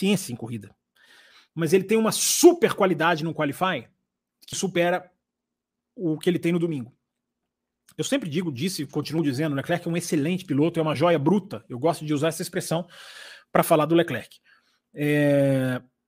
deficiência em corrida, mas ele tem uma super qualidade no Qualify que supera o que ele tem no domingo. Eu sempre digo, disse, continuo dizendo, Leclerc é um excelente piloto, é uma joia bruta. Eu gosto de usar essa expressão para falar do Leclerc. É...